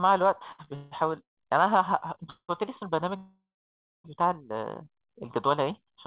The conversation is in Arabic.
مع الوقت بيحاول يعني انا ه... ه... انت قلت لي اسم البرنامج بتاع ال- الجدول ايه عشان